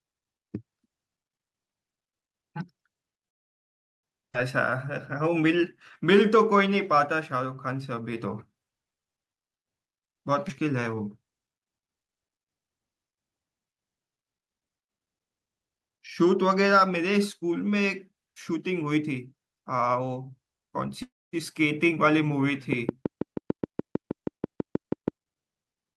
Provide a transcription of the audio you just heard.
ऐसा है। वो मिल मिल तो कोई नहीं पाता शाहरुख खान से अभी तो बहुत मुश्किल है वो शूट वगैरह मेरे स्कूल में एक शूटिंग हुई थी आ, वो कौन सी स्केटिंग वाली मूवी थी